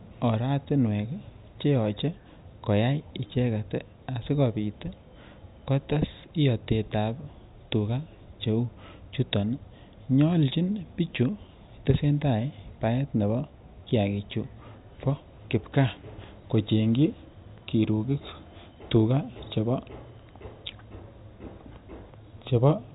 oratinwek cheyoche koyai icheket asikobit kotes iotetab tukaa cheuu chuton, nyolchin bichu tesentai baet nebo kiakechu bo kipkaa kochengyi kirukik tukaa chebo